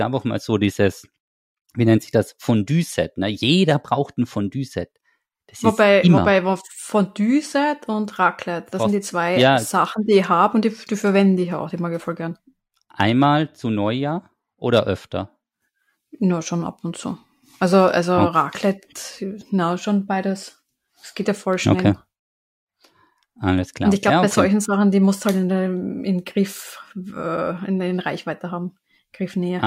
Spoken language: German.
gab auch mal so dieses, wie nennt sich das, Fondue-Set. Ne? Jeder braucht ein Fondue-Set. Das wobei, ist immer. wobei Fondue-Set und Raclette, das Post, sind die zwei ja, Sachen, die ich habe und die, die verwende ich auch, die mag ich voll gern. Einmal zu Neujahr oder öfter? Nur schon ab und zu. Also, also okay. Raclette, na, schon beides. Es geht ja voll schnell. Okay. Alles klar. Und ich glaube, ja, okay. bei solchen Sachen, die musst du halt in, der, in Griff, äh, in, in Reichweite haben. Griffnähe.